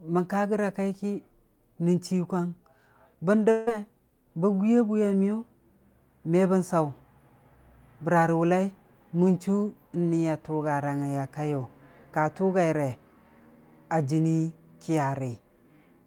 mən karəga kai ki nəi chii kwang, bən dəbbe, ba gwi a bwiya miyʊ, me bən saʊ, bəra rə wʊllai, mən chuu, n'niya tʊgarang a kaiyʊ a tʊgaire a jɨnii kiyari,